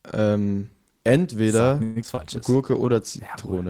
Ähm, entweder Gurke oder Zitrone.